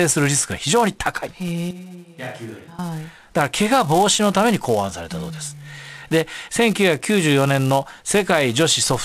するリスクが非常に高い野球よりも、はい、だから怪我防止のために考案されたそうです、で1994年の世界女子ソフ